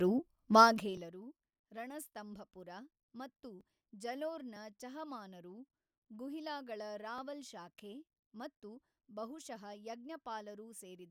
ವಾಘೇಲರು, ರಣಸ್ತಂಭಪುರ ಮತ್ತು ಜಲೋರ್‌ನ ಚಹಮಾನರು, ಗುಹಿಲಾಗಳ ರಾವಲ್ ಶಾಖೆ ಮತ್ತು ಬಹುಶಃ ಯಜ್ಞಪಾಲರು